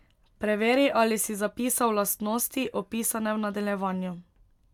Preveri, ali si zapisal lastnosti, opisane v nadaljevanju.